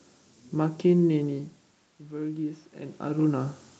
Makineni Verghese and Aruna